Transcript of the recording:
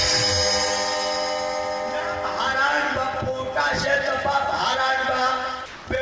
হারান বা পোটা से तो बाप हरान बा